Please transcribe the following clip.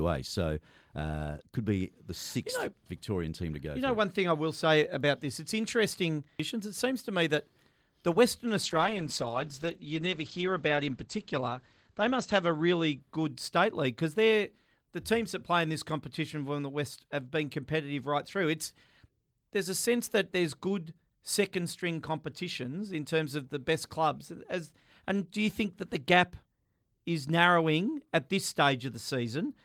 so uh, could be the sixth you know, Victorian team to go. You know, one thing I will say about this, it's interesting. It seems to me that the Western Australian sides that you never hear about in particular, they must have a really good state league because they're the teams that play in this competition from the West have been competitive right through. It's there's a sense that there's good second string competitions in terms of the best clubs. As and do you think that the gap is narrowing at this stage of the season?